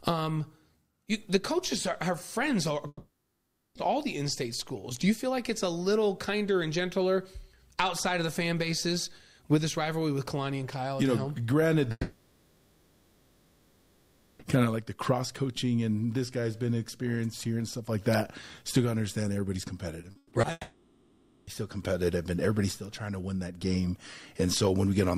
um, you, the coaches are, have friends across all the in-state schools. Do you feel like it's a little kinder and gentler outside of the fan bases? with this rivalry with Kalani and Kyle. You know, granted the kind of like the cross coaching and this guy's been experienced here and stuff like that. Still gotta understand everybody's competitive. Right. still competitive and everybody's still trying to win that game. And so when we get on